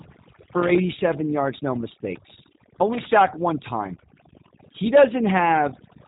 for 87 yards, no mistakes. Only sack one time. He doesn't have